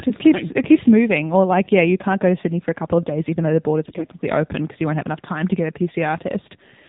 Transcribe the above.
just keeps it keeps moving. Or like yeah, you can't go to Sydney for a couple of days even though the borders are technically open because you won't have enough time to get a PCR test.